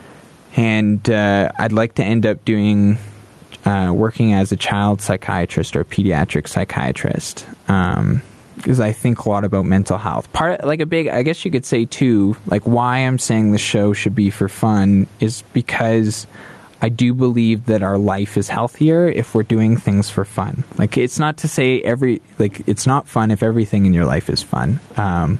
And uh, I'd like to end up doing uh, working as a child psychiatrist or pediatric psychiatrist because um, I think a lot about mental health. Part like a big, I guess you could say too, like why I'm saying the show should be for fun is because I do believe that our life is healthier if we're doing things for fun. Like it's not to say every like it's not fun if everything in your life is fun. Um,